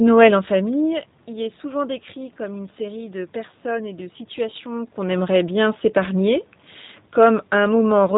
Noël en famille y est souvent décrit comme une série de personnes et de situations qu'on aimerait bien s'épargner, comme un moment